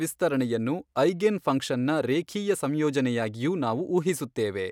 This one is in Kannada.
ವಿಸ್ತರಣೆಯನ್ನು ಐಗೆನ್ ಫಂಕ್ಷನ್ ನ ರೇಖೀಯ ಸಂಯೋಜನೆಯಾಗಿಯೂ ನಾವು ಊಹಿಸುತ್ತೇವೆ.